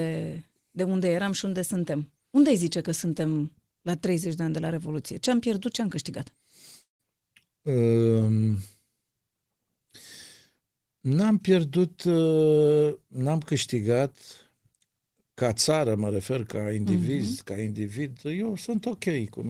de, de unde eram și unde suntem. Unde ai zice că suntem la 30 de ani de la Revoluție? Ce am pierdut, ce am câștigat? Ehm, N-am pierdut, uh, n-am câștigat ca țară, mă refer ca indiviz, uh-huh. Mhm. ca individ, eu sunt ok cu